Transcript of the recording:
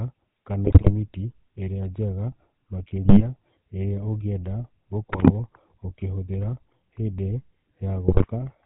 kana thimiti ĩrĩa njega makĩria ĩrĩa ũngĩenda gũkorwo ũkĩhũthĩra hĩndĩ ya gwaka